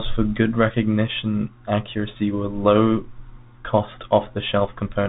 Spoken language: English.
for good recognition accuracy with low cost off-the-shelf